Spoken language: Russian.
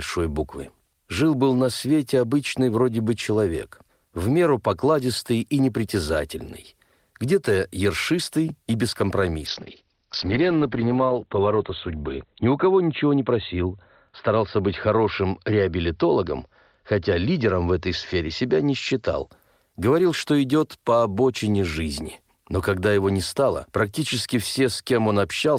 большой буквы. Жил-был на свете обычный вроде бы человек, в меру покладистый и непритязательный, где-то ершистый и бескомпромиссный. Смиренно принимал поворота судьбы, ни у кого ничего не просил, старался быть хорошим реабилитологом, хотя лидером в этой сфере себя не считал, говорил, что идет по обочине жизни – но когда его не стало, практически все, с кем он общался,